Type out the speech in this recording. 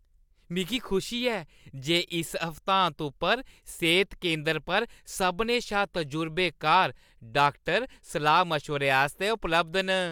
मिगी खुशी ऐ जे इस हफ्तांत उप्पर सेह्त केंदर पर सभनें शा तजुर्बेकार डाक्टर सलाह्-मशवरे आस्तै उपलब्ध न।